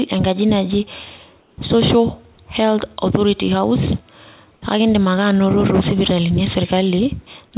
enkaji naji Social Health Authority House ,kake iidim ake anoto to sipitalini esirkali